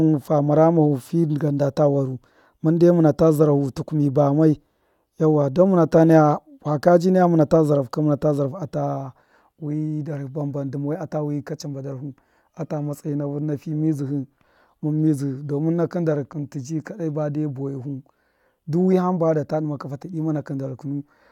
fa mara ghama fu fi dṫgan nda ta waru mṫn dai nuna ta zara fu tuku mi bamai yauwa don muna ta naya faka ji naya muna ta zarahu ka muna ta zarafu ata wi darhṫ ba mbam dṫma wai muna ba zarafu ata wi, kachaba darhu ata matsayi nafu na fi mizdṫhṫ mun mizdṫhṫ domin nakṫn darhṫ kṫn tṫ ji kadai ba de bawe fu du wihani ba hade dṫma ka fata dima nakṫn darhu to